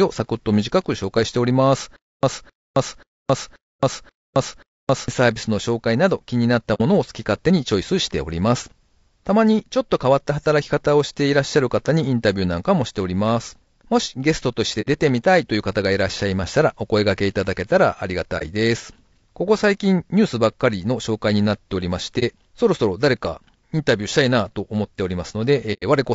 をサクッと短く紹介しております サービスの紹介など気になったものを好き勝手にチョイスしておりますたまにちょっと変わった働き方をしていらっしゃる方にインタビューなんかもしておりますもしゲストとして出てみたいという方がいらっしゃいましたらお声掛けいただけたらありがたいです。ここ最近ニュースばっかりの紹介になっておりましてそろそろ誰かインタビューしたいなと思っておりますので、えー、我こ